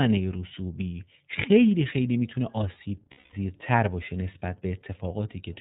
دامنه رسوبی خیلی خیلی میتونه آسیب پذیرتر باشه نسبت به اتفاقاتی که